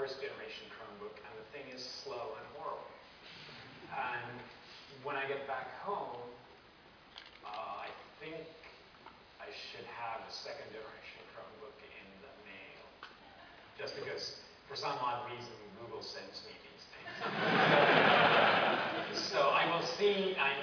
first generation Chromebook, and the thing is slow and horrible. And when I get back home, uh, I think I should have a second generation Chromebook in the mail. Just because, for some odd reason, Google sends me these things. so I will see, I,